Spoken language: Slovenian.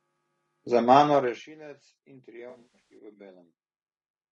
Za mano rešilec in trije moški v belem.